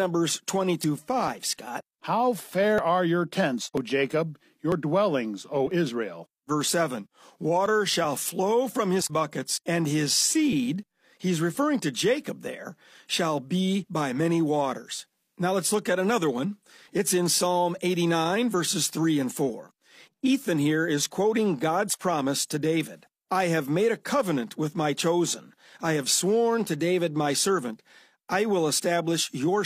Numbers 22 5, Scott. How fair are your tents, O Jacob, your dwellings, O Israel. Verse 7 Water shall flow from his buckets, and his seed, he's referring to Jacob there, shall be by many waters. Now let's look at another one. It's in Psalm 89, verses 3 and 4. Ethan here is quoting God's promise to David I have made a covenant with my chosen. I have sworn to David, my servant, I will establish your